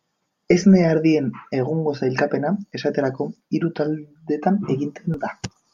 Esne ardien egungo sailkapena, esaterako, hiru taldetan egiten da.